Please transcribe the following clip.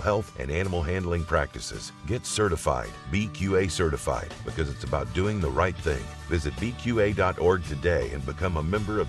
health and animal handling practices. Get certified, BQA certified, because it's about doing the right thing. Visit BQA.org today and become a member of